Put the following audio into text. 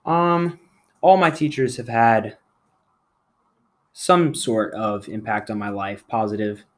Um, all my teachers have had some sort of impact on my life, positive.